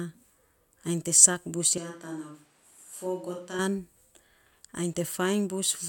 ainy te sak ravainy bus ya ta na fo go tan ainy te fainy bus